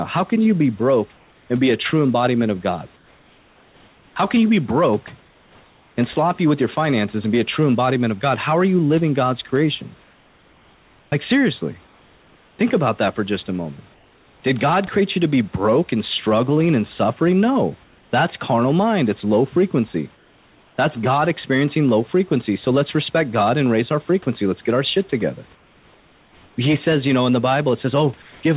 How can you be broke and be a true embodiment of God? How can you be broke and sloppy with your finances and be a true embodiment of God, how are you living God's creation? Like, seriously, think about that for just a moment. Did God create you to be broke and struggling and suffering? No, that's carnal mind, it's low frequency. That's God experiencing low frequency. So let's respect God and raise our frequency. Let's get our shit together he says, you know, in the Bible, it says, oh, give